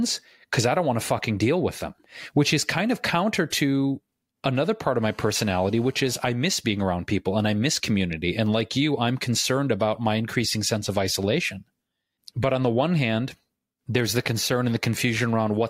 because I don't want to fucking deal with them, which is kind of counter to another part of my personality, which is I miss being around people and I miss community. And like you, I'm concerned about my increasing sense of isolation. But on the one hand, there's the concern and the confusion around what's